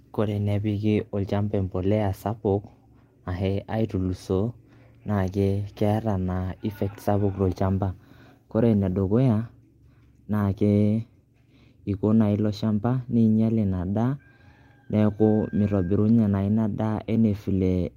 Kore enepiki olchamba embolea sapuk ashe aitulusoo naake keeta naa effect sapuk tolchamba. Kore ene dukuya naake iko naa ilo shamba niinyal ina daa neeku mitobirunye naa ina daa ene vile